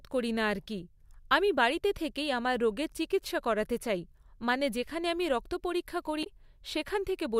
করি না আর কী, আমি বাড়িতে থেকেই আমার রোগের চিকিৎসা করাতে চাই মানে যেখানে আমি রক্ত পরীক্ষা করিয়েছি সেখান থেকে